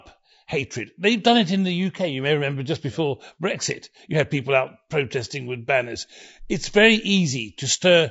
up hatred. They've done it in the UK. You may remember just before Brexit, you had people out protesting with banners. It's very easy to stir